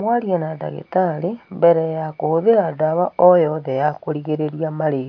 mwarie na ndagĩtarĩ mbere ya kũhũthĩra ndawa o yothe ya kũgirĩrĩria malaria.